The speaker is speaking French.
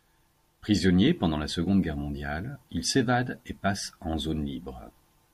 Prisonnier pendant la seconde guerre mondiale, il s'évade et passe en zone libre.